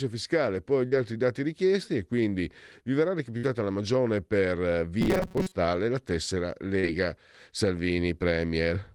fiscale, poi gli altri dati richiesti e quindi vi verrà recapitata la magione per eh, via postale la tessera Lega Salvini Premier.